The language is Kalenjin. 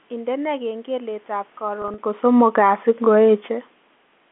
Indene kengeletab karon kosomok Kasi ngoeche